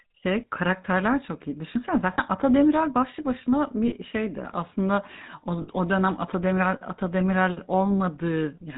Şey karakterler çok iyi. Düşünsene zaten Ata Demiral başlı başına bir şeydi. Aslında o, o dönem Ata Demiral Ata Demiral olmadığı